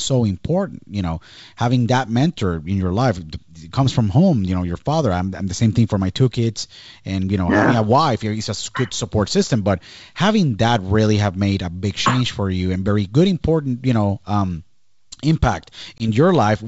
so important you know having that mentor in your life comes from home. You know, your father. I'm, I'm the same thing for my two kids, and you know, yeah. having a wife you know, is a good support system. But having that really have made a big change for you and very good, important. You know, um, impact in your life